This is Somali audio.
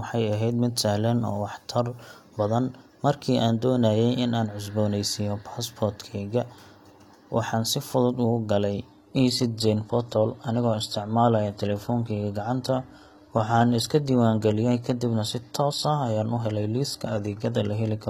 waxay ahayd mid sahlan oo waxtar badan. Markii aan doonayay in aan cusboonaysiiyo passport-kayga, waxaan si fudud ugu galay e-Citizen portal anigoo isticmaalaya taleefankayga gacanta. Waxaan iska diiwaangeliyay, kadibna si toos ah ayaan u helay liiska adeegyada la heli